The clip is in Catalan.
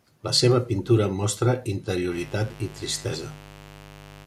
La seva pintura mostra interioritat i tristesa.